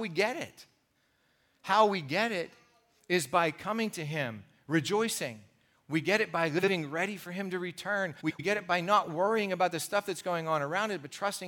we get it. How we get it is by coming to Him, rejoicing. We get it by living ready for Him to return. We get it by not worrying about the stuff that's going on around it, but trusting